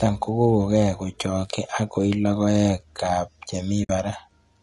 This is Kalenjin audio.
kokong'e kochokyin ak koi logoekab chemi barak.